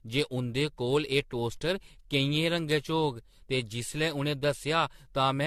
जे उंʼदे कोल एह् टोस्टर केइयें रंगें च होग ते जिसलै उʼनें दस्सेआ तां